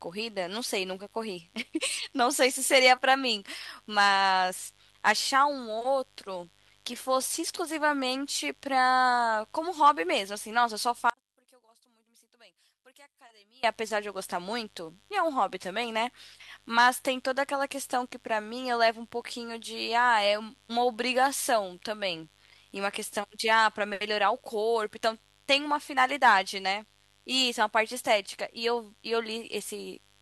corrida? Não sei, nunca corri. Não sei se seria pra mim, mas achar um outro que fosse exclusivamente pra como hobby mesmo, assim, nossa, eu só faço porque eu gosto muito, me sinto bem. Porque a academia, apesar de eu gostar muito, e é um hobby também, né? Mas tem toda aquela questão que pra mim eu levo um pouquinho de, ah, é um- uma obrigação também. E uma questão de, ah, pra melhorar o corpo, então tem uma finalidade, né? Isso, é uma parte estética. E eu, e eu li esse,